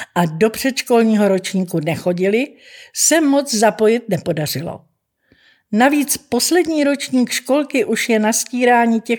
a do předškolního ročníku nechodili, se moc zapojit nepodařilo. Navíc poslední ročník školky už je na stírání